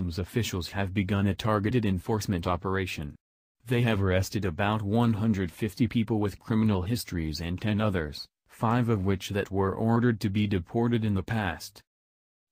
officials have begun a targeted enforcement operation. They have arrested about 150 people with criminal histories and 10 others, five of which that were ordered to be deported in the past.